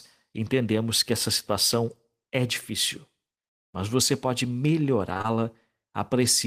entendemos que essa situação é difícil, mas você pode melhorá-la apreciando